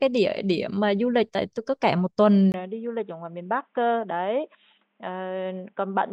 cái địa điểm mà du lịch tại tôi có cả một tuần à, đi du lịch ở ngoài miền Bắc cơ đấy Ờ, còn bận